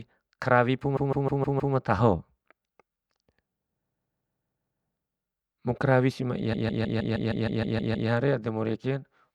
krawipu ma taho. Mu karawi si ma ihare ade mori ede,